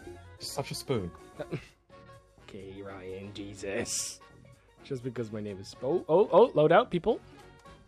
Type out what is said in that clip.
such a spoon. okay, Ryan, Jesus. Just because my name is... Oh, oh, oh, load out, people.